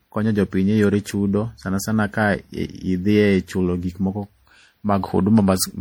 konyo jo piny e yore chudo sana sana ka idhiye chulo gik moko mag huduma